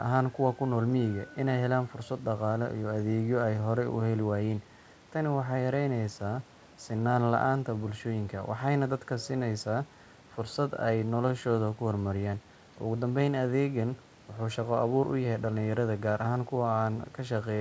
ahaan kuwa ku nool miyiga, inay helaan fursado dhaqaale iyo adeegyo ay horay u heli waayeen. Tani waxay yareynaysaa sinnaan la’aanta bulshooyinka, waxayna dadka siinaysaa fursad ay noloshooda ku horumariyaan. Ugu dambeyn, adeeggan wuxuu shaqo abuur u yahay dhalinyarada, gaar ahaan kuwa ka shaqeeya